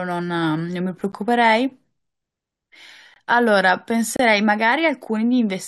non, non mi preoccuperei. Allora, penserei magari alcuni di